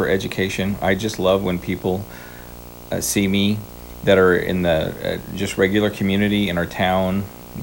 education, I just love when people uh, see me that are in the uh, just regular community in our town,